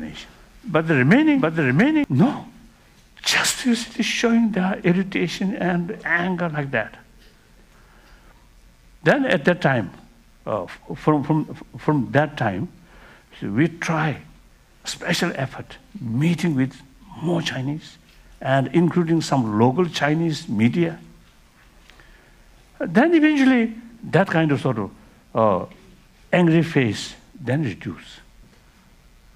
But the remaining, no. just Justice is showing their irritation and anger like that. Then at that time, uh, from, from, from that time, we try special effort, meeting with more Chinese, and including some local Chinese media. Then eventually, that kind of sort of uh, angry face then reduced.